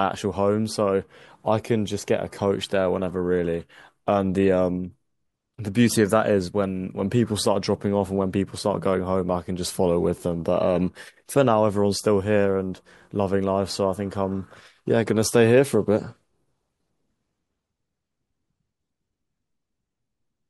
actual home, so I can just get a coach there whenever, really. And the um, the beauty of that is when when people start dropping off and when people start going home, I can just follow with them. But um, for now, everyone's still here and loving life, so I think I'm yeah gonna stay here for a bit.